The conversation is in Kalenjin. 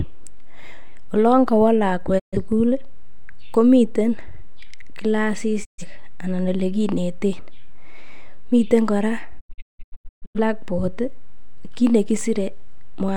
olon kowo lakwet sugul, komiten kilasisiek anan ole kineten, miten kora blackboard kiit ne sire